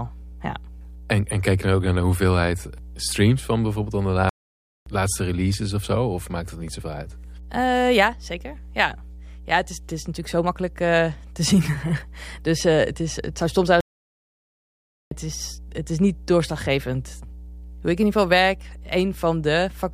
Ja. En, en kijk je ook naar de hoeveelheid streams van bijvoorbeeld dan de laatste releases of zo? Of maakt dat niet zoveel uit? Eh, ja, zeker. Ja, ja het, is, het is natuurlijk zo makkelijk te zien. dus het, is, het zou stom zijn als het is, het is niet doorslaggevend doe ik in ieder geval werk, een van de